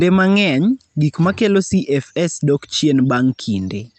mang'eny, gik makelo CFS dok chien bang' kinde.